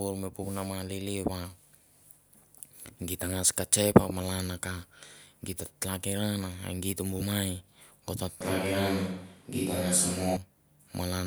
bur mi puk nama lili ra, di ta ngas katsep a malan a ka git ta tlakiran e geit bu mai go ta tlakiran git ta ngas mo malan